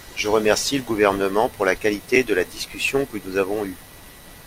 Je remercie le Gouvernement pour la qualité de la discussion que nous avons eue.